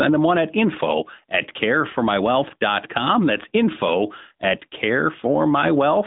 send him one at info at careformywealth.com. That's info at careformywealth.com.